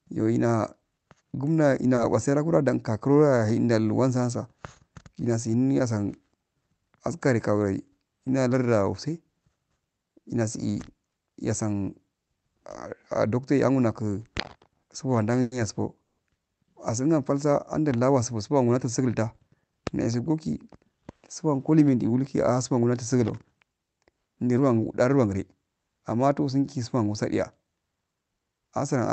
Iyo wsina gumda inda wasiya nda kakuno inda wasi hasa indasi hasan askare kawe inda landu wasi ndasi yasi ah dector amunogu sun yanda sugu asun wa pal so andal wasu masiban watu sigul da nechigo ki siban go ilen dohidi sidan sigulɔ ndiwah nde lardu ro gade ammatto sunki siban ko sodiya asuna